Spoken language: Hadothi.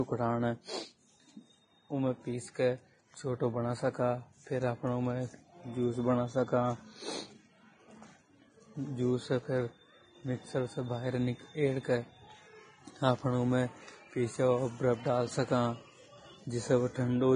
टुकड़ा ने पिस के छोटा बना सका। फेर आफ़न उमें जूस ब मना सका, जूस ये बायर हेड के पिस्यो बर्फ डाल सका। जिसे ऊ ठंडो हो